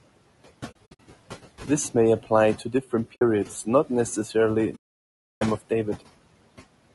This may apply to different periods, not necessarily time of David.